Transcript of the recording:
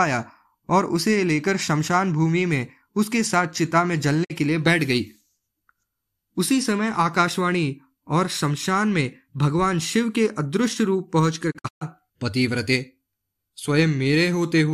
और उसे लेकर शमशान भूमि में उसके साथ चिता में जलने के लिए बैठ गई उसी समय आकाशवाणी और शमशान में भगवान शिव के अदृश्य रूप पहुंचकर कहा पतिव्रते स्वयं मेरे होते